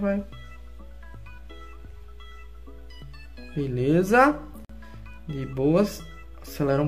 vai. Beleza. De boas. Acelera um